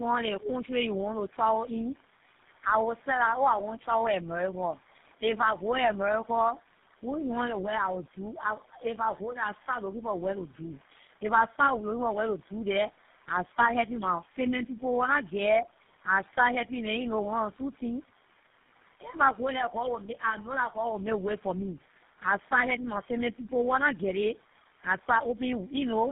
one of the country you wanna to travel in? I will say dat oh I want travel america. If I go america, which one of the work I will do- i- if I go there, I will start looking for work to do. If I start looking for work to do there, I start helping my family people who nah geh- I start helping them ehn you know one or two things. If I go there god will make- I know that god will make way for me. I start helping my family people who nah geh it, I start opening- ehn you know,